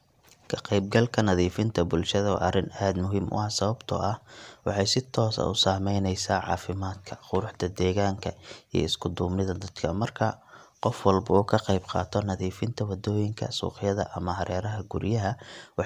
Ka qaybgalka nadiifinta bulshada waa arrin aad muhiim u ah sababtoo ah waxay si toos ah u saameynaysaa caafimaadka, quruxda deegaanka, iyo isku duubnida dadka. Marka qof walba uu ka qayb qaato nadiifinta waddooyinka, suuqyada, ama hareeraha guryaha,